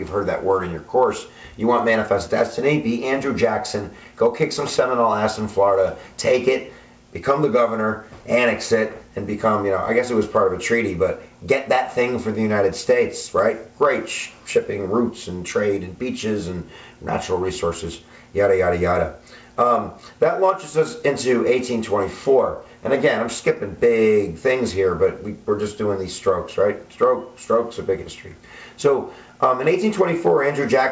You've heard that word in your course. You want manifest destiny? Be Andrew Jackson. Go kick some Seminole ass in Florida. Take it, become the governor, annex it, and become, you know, I guess it was part of a treaty, but get that thing for the United States, right? Great shipping routes and trade and beaches and natural resources, yada, yada, yada. Um, that launches us into 1824. And again, I'm skipping big things here, but we, are just doing these strokes, right? Stroke, strokes of big history. So um, in 1824, Andrew Jackson